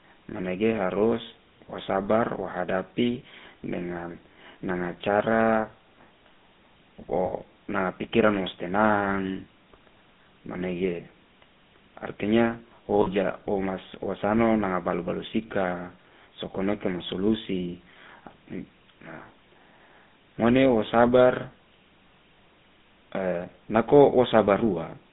manege harus wo sabar wa hadapi dengan nanga cara nanga pikiran wo si tenang manege artinya wo ja wo mas- wo sano nanga balu balus ika, soko noke ma solusi ngone wo sabar nako wo sabar ua